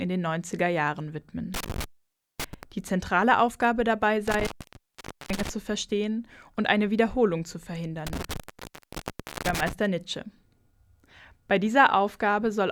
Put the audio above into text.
in den 90er Jahren, widmen. Die zentrale Aufgabe dabei zu verstehen und eine Wiederholung zu verhindern, Nitsche. Bei dieser Aufgabe soll